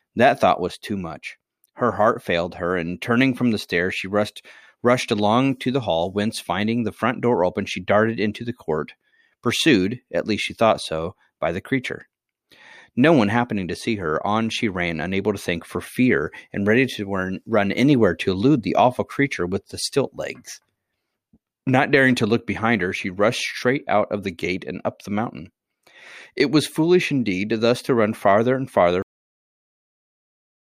That thought was too much. Her heart failed her, and turning from the stair, she rushed rushed along to the hall, whence, finding the front door open, she darted into the court, pursued, at least she thought so, by the creature. No one happening to see her, on she ran, unable to think for fear, and ready to run anywhere to elude the awful creature with the stilt legs. Not daring to look behind her, she rushed straight out of the gate and up the mountain. It was foolish indeed thus to run farther and farther